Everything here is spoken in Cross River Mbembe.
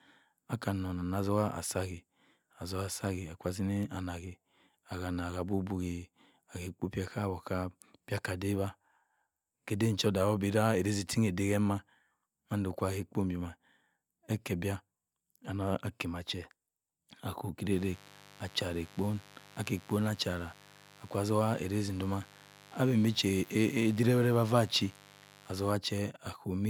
aka nouna oka tongha asi ake okwu timi ana oka eden cha odaghe beh awira erese ede ke-mma mando kwa ake ekpo-mbo eke ebia akuma che acha-ebona aki ebong achara akwa togha erese indoma abenbe chi edere ma-awa-awa afa achi. asuka chi a chioma